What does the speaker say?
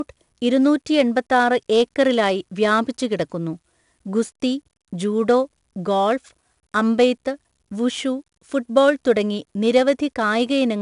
ഇരുനൂറ്റിഎണ്‍പത്താറു ഏക്കറിലായി വ്യാപിച്ചുകിടക്കുന്നു, ഗുസ്തി, ജൂഡോ, ഗോൾഫ്, അമ്പെയ്ത്ത്, വുഷു, ഫുട്ബോൾ തുടങ്ങി നിരവധി കായിക